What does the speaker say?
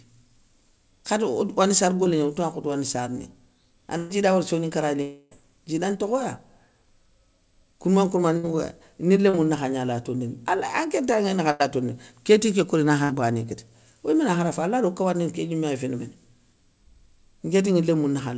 khade onte wande sara golé gna oto ya nkhote wande saraninŋa, ane djida wori soninkaray djida ntakhoya, kourma nkourma ani mougouya ni lémou nakha gna latondini, ane ankénŋa nakha latondini, kéti ké kori khar na bané kita, oyimé na khar a fayi allah do kawandini kégnimé yaye fina méné, nké ti ni lémou nakha